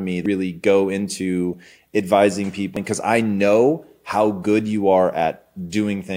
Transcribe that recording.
to me, that really go into advising people helping because I know how good you are at doing